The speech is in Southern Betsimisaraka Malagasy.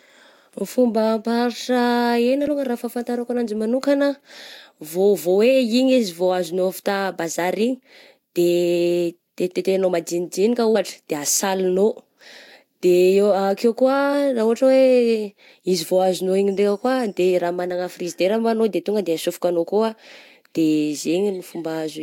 Ny fomba ampaharitra hena alongany raha fahafantarako ananjy manokana, vô-vô hoe igny vô azonao avy ta bazary igny, de tetitetehanao majinijinika ohatra de asaligno, de eo-akeo koa raha ohotra hoe izy vao azonao igny ndraika koa de raha managna frizidera ma anao tonga de asofokanao akao, de zegny ny fomba azo